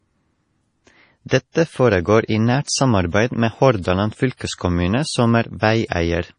Dette foregår i nært samarbeid med Hordaland Fylkeskommune som er vegeier.